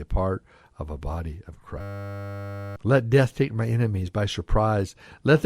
a part of a body of Christ. Let death take my enemies by surprise. Let